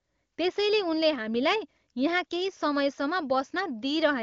त्यसैले उनले हामीलाई यहाँ केही समयसम्म बस्न दिइरहेका